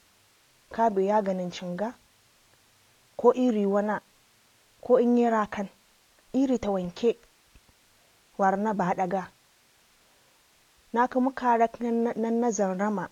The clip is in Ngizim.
kabe yaganaucin ga ko iri wana ko inye ra kan iri tawankɘ wara na ba adaga nakɘmu karaknan na dlam rama